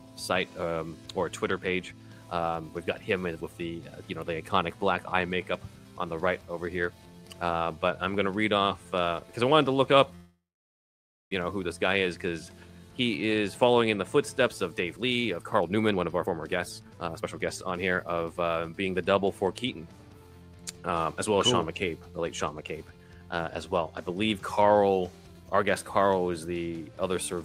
site um, or Twitter page. Um, we've got him with the uh, you know the iconic black eye makeup on the right over here. Uh, but I'm going to read off because uh, I wanted to look up, you know, who this guy is because he is following in the footsteps of Dave Lea, of Carl Newman, one of our former guests, uh, special guests on here, of uh, being the double for Keaton, um, as well as cool. Sean McCabe, the late Sean McCabe, uh, as well. I believe Carl, our guest Carl, is the other